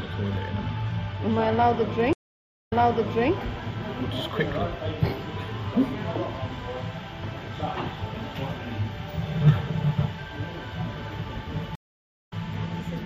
the toilet. in a minute. Am I allowed a drink? Just quickly. Oh,